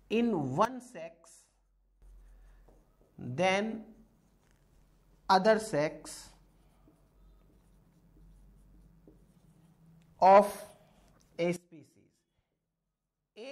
in one sex than other sex of a species एक